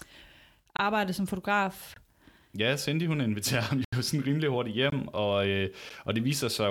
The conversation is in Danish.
arbejde som fotograf. Ja, Cindy hun inviterer ham jo sådan rimelig hurtigt hjem, og, øh, og det viser sig